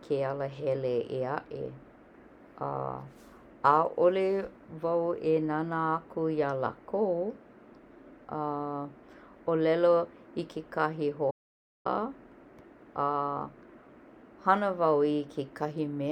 ke alahele eaʻe a ʻAʻole wau e nānā aku iā lākou a ʻōlelo i kekahi a hana wau i kekahi mea